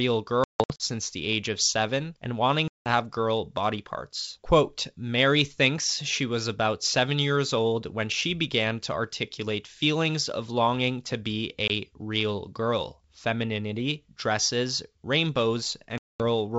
real girl since the age of seven and wanting have girl body parts. Quote Mary thinks she was about seven years old when she began to articulate feelings of longing to be a real girl femininity, dresses, rainbows, and girl